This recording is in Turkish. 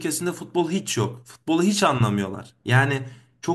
ülkesinde futbol hiç yok. Futbolu hiç anlamıyorlar. Yani çok